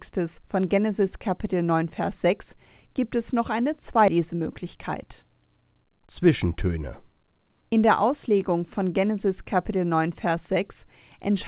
Textes von Genesis Kapitel 9 Vers 6 gibt es noch eine zweite Lesemöglichkeit. Zwischentöne. In der Auslegung von Genesis Kapitel 9 Vers 6